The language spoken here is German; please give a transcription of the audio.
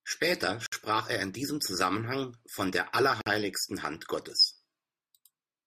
Später sprach er in diesem Zusammenhang von der „allerheiligsten Hand Gottes“.